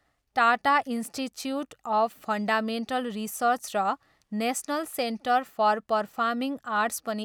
Tata institute of fundamental research र national centre for performing arts पनि